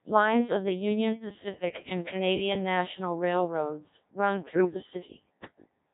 Lines of the Union Pacific and Canadian National railroads run through the city.